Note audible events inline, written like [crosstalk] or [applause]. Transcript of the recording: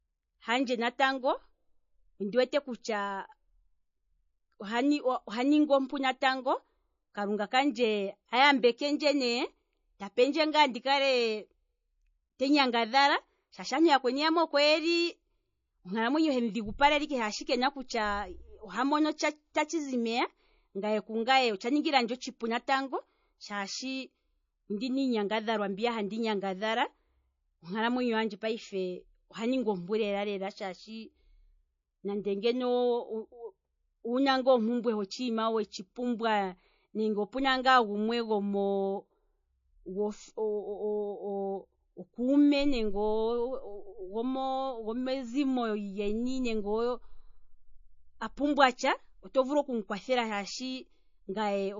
Handje natango, ondi wete kutya oha- oha ningi ompu natango kalunga kandje ayambekendje ne, ta pendje ngaa ndi kale tenyangadhala shaashi yakweni yamwe oko yeli onkalamwenyo hemu dhigupalela shaashi kena kutya oha monotsha tatshizi mpeya, ngaye ku ngaye otsha ningilandje otshipu shaashi ondina iinyangadhalwa mpeya handi nyangadhala, onkalamwenyo handje payife oha ninga ompu lela shaashi, nande ngeno owuna ngaa ompumbwe hotshiima wetshi pumbwa nenge opena gumwe gomo [hesitation] okuume nenge ogo mezimo lyeni a pumbwa tsha, ote vulu okumukwathela shaashi ngano